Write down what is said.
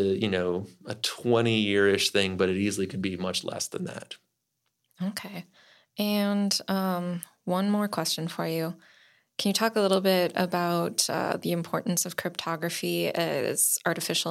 you know a 20 year ish thing but it easily could be much less than that okay and um, one more question for you can you talk a little bit about uh, the importance of cryptography as artificial